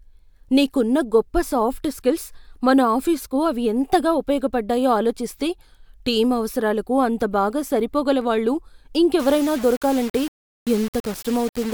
నీకున్న గొప్ప soft skills, మన ఆఫీసుకు అవి ఎంతగా ఉపయోగపడ్డాయో ఆలోచిస్తే, టీం అవసరాలకు అంత బాగా సరిపోగల వాళ్ళు ఇంకెవరైనా దొరకాలంటే ఎంత కష్టం అవుతుందో